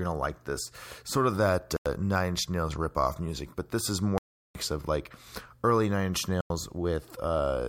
going to like this. Sort of that uh, Nine Inch Nails ripoff music, but this is more mix of like early Nine Inch Nails with uh,